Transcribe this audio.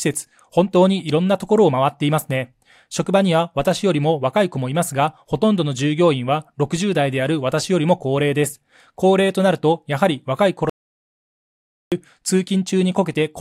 設、本当にいろんなところを回っていますね。職場には私よりも若い子もいますが、ほとんどの従業員は60代である私よりも高齢です。高齢となると、やはり若い頃ず、通勤中にこけて